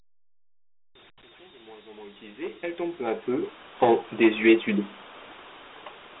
Expression de moins en moins utilisée, elle tombe peu à peu en désuétude.